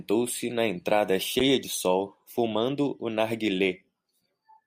sentou-se na entrada cheia de sol, fumando o narguilé.